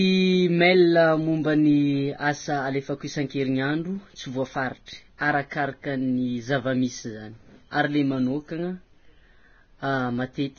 Ny mail momban'ny asa alefako isankerigniandro tsy voafaritra arakaraka ny zavamisy ary le magnokana matetiky